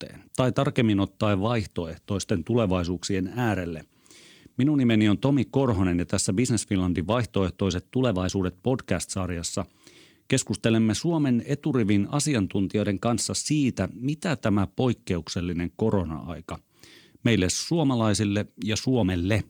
tai tarkemmin ottaen vaihtoehtoisten tulevaisuuksien äärelle. Minun nimeni on Tomi Korhonen ja tässä Business Finlandin vaihtoehtoiset tulevaisuudet podcast-sarjassa keskustelemme Suomen eturivin asiantuntijoiden kanssa siitä, mitä tämä poikkeuksellinen korona-aika meille suomalaisille ja Suomelle